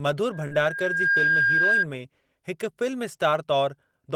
मधुर Bhandarkar ji film heroine में हिक film star तौरु